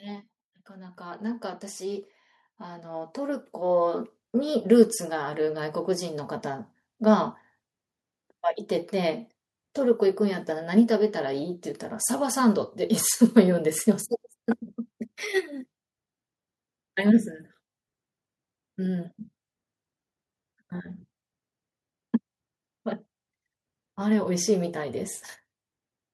ね。なかなか、なんか私、あの、トルコにルーツがある外国人の方がいてて、トルコ行くんやったら何食べたらいいって言ったら、サバサンドっていつも言うんですよ。ありますうん。はいあれ、美味しいみたいです。